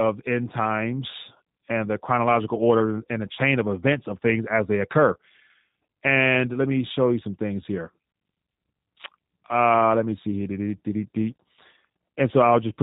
of end times and the chronological order and the chain of events of things as they occur and let me show you some things here. Uh, let me see here. And so I'll just put